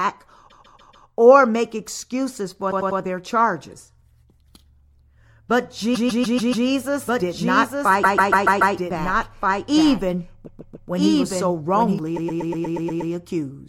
back or make excuses for their charges. But Jesus did not fight back even when he was so wrongly accused.